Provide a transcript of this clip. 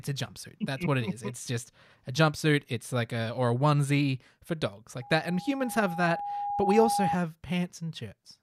a jumpsuit. That's what it is. It's just a jumpsuit. It's like a or a onesie for dogs like that. And humans have that, but we also have pants and shirts.